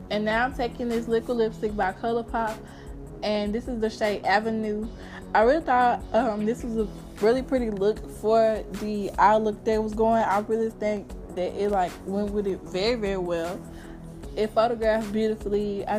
And now I'm taking this liquid lipstick by ColourPop, and this is the shade Avenue. I really thought um, this was a really pretty look for the eye look that was going. I really think that it like went with it very very well. It photographed beautifully. I